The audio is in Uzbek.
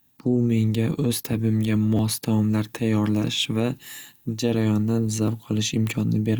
bu menga o'z tabimga mos taomlar tayyorlash va jarayondan zavq olish imkonini